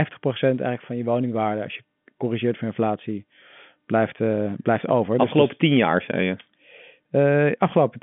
eigenlijk van je woningwaarde als je corrigeert voor inflatie, blijft, uh, blijft over. Dus afgelopen tien jaar, zei je? Eh, afgelopen